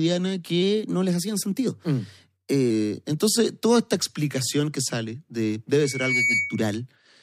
cotidiana que no les hacían sentido. Mm. Eh, entonces, toda esta explicación que sale de debe ser algo cultural,